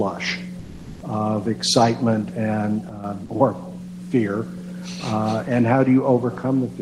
flush of excitement and um, or fear uh, and how do you overcome the fear?